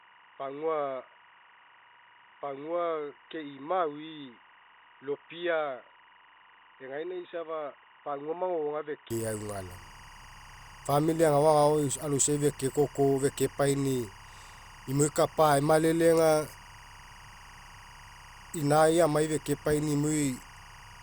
pagua pagua keima aui lopia egainai safa pagua magogo fekeauga laona. Famili agao agao aloisai fekekoko fekepaini'i imoi kapa aemalele aga inai amai feke paini imoi